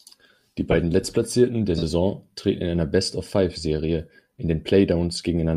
Die beiden Letztplatzierten der Saison treten in einer "Best-of-Five"-Serie in den Play-downs gegeneinander